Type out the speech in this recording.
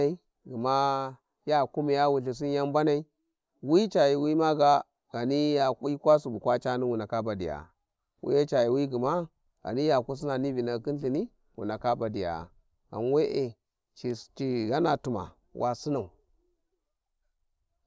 gma ya kumiya wulthsin yani bu mbana wica yuuwi ma ga ghani hikwa subu kwa cani wu ndaka badiya wuya ca yuuwi gma ghani yaku sina ni vinahyi khin lthini wu ndaka badiya ghan we`eci ghana tuma wa sina